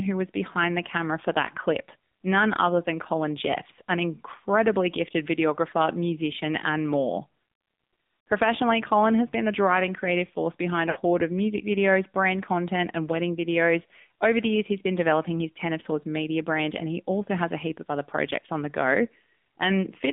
who was behind the camera for that clip. None other than Colin Jeffs, an incredibly gifted videographer, musician, and more. Professionally, Colin has been the driving creative force behind horde of music videos, brand content, and wedding videos. Over the years, he's been developing his Ten of Swords media brand, and he also has a heap of other projects on the go. And